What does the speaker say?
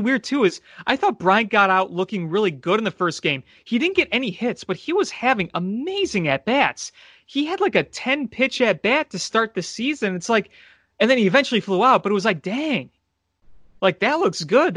weird too is I thought Bryant got out looking really good in the first game. He didn't get any hits, but he was having amazing at bats. He had like a 10 pitch at bat to start the season. It's like, and then he eventually flew out, but it was like, dang, like that looks good.